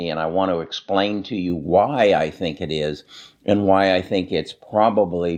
and I want to explain to you why I think it is and why I think it's probably